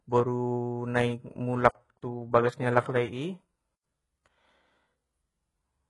boru nai mulak tu bagas ni alak lai i,